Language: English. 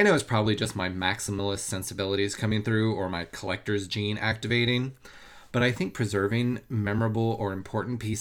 know it's probably just my maximalist sensibilities coming through or my collector's gene activating, but I think preserving memorable or important pieces